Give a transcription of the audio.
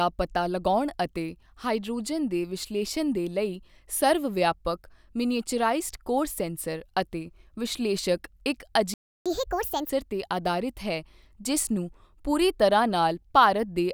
ਦਾ ਪਤਾ ਲਗਾਉਣ ਅਤੇ ਹਾਈਡ੍ਰੋਜਨ ਦੇ ਵਿਸ਼ਲੇਸ਼ਣ ਦੇ ਲਈ ਸਰਵਵਿਆਪਕ ਮਿਨੀਏਚੁਰਾਈਜ਼ਡ ਕੋਰ ਸੈਂਸਰ ਅਤੇ ਵਿਸ਼ਲੇਸ਼ਕ ਇੱਕ ਅਜਿਹੇ ਕੋਰ ਸੈਂਸਰ ਤੇ ਅਧਾਰਿਤ ਹੈ ਜਿਸ ਨੂੰ ਪੂਰੀ ਤਰ੍ਹਾਂ ਨਾਲ ਭਾਰਤ ਦੇ